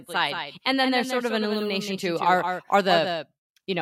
fleet side. And then there's sort of an illumination to are are the